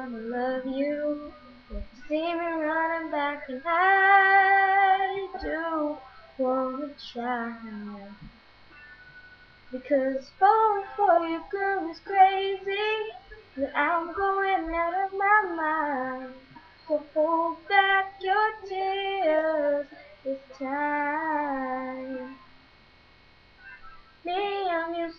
love you. If you see me running back, and I don't wanna try. Because falling for you, girl, is crazy. but I'm going out of my mind. So hold back your tears this time.